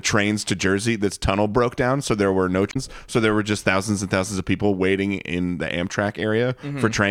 trains to Jersey, this tunnel broke down, so there were no trains. So there were just thousands and thousands of people waiting in the Amtrak area mm-hmm. for trains.